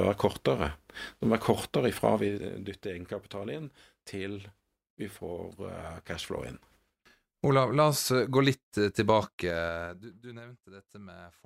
være kortere. De bør være kortere ifra vi dytter egenkapital inn, til vi får uh, cashflow inn. Olav, la oss gå litt tilbake. Du, du nevnte dette med